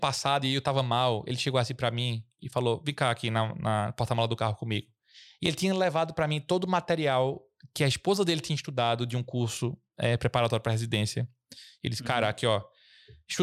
passado e eu estava mal, ele chegou assim para mim e falou: vem cá aqui na, na porta-mala do carro comigo. E ele tinha levado para mim todo o material que a esposa dele tinha estudado de um curso é, preparatório para residência. Ele disse: uhum. cara, aqui ó, estuda